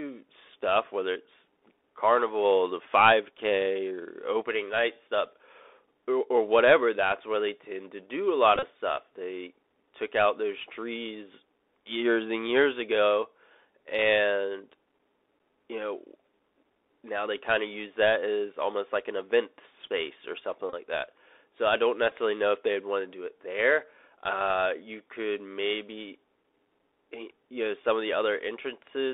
stuff, whether it's Carnival, the 5K, or opening night stuff, or, or whatever, that's where they tend to do a lot of stuff. They took out those trees years and years ago and you know, now they kind of use that as almost like an event space or something like that. So I don't necessarily know if they'd want to do it there. Uh, you could maybe, eh, you know, some of the other entrances